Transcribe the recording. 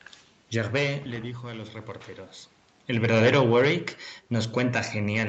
Gervais les dijo a los reporteros: "El verdadero Warwick nos cuenta geniales